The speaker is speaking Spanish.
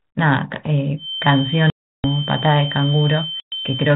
nada, ca- eh, canciones como Patada de Canguro, que creo